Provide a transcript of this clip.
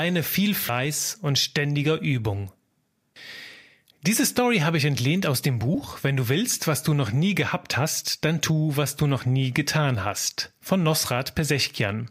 viel Fleiß und ständiger Übung. Diese Story habe ich entlehnt aus dem Buch Wenn du willst, was du noch nie gehabt hast, dann tu, was du noch nie getan hast von Nosrat Pesechkian.